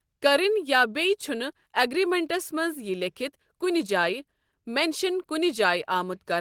کَرٕنۍ یا بیٚیہِ چُھنہٕ اگرمینٹس مٛنز یہِ لٮ۪کِتھ کُنہِ جاے مینشن کُنہِ جاے آمُت